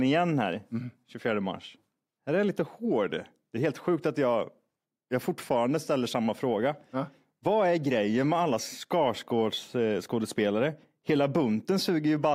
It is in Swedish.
igen här, mm. 24 mars. Här är jag lite hård. Det är helt sjukt att jag, jag fortfarande ställer samma fråga. Ja. Vad är grejen med alla Skarsgårdsskådespelare? eh, Hela bunten suger ju